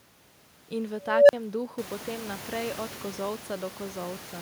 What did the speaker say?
In v takem duhu potem naprej od kozolca do kozolca.